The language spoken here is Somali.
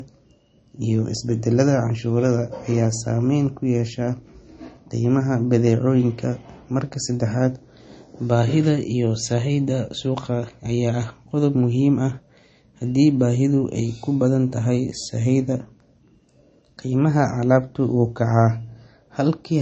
iyo isbedelada canshuuraha ayaa saameyn ku yeesha qiimaha badeecooyinka. Marka saddexaad, baahida iyo sahayda suuqa ayaa ah qodob muhiim ah; haddii baahidu ay ka badan tahay sahayda, qiimaha alaabtu wuu kacaa, halka